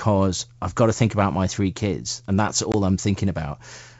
because I've got to think about my three kids, and that's all I'm thinking about.